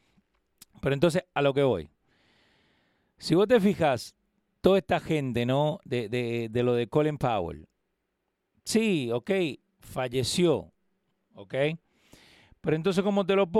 Pero entonces, a lo que voy. Si vos te fijas, toda esta gente, ¿no? De, lo de Colin Powell. Sí, ok, falleció, ok. Pero entonces, como te lo